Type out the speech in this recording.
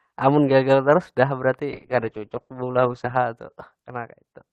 Amun gagal tarus, dah berati kada cocok beulah usaha tu.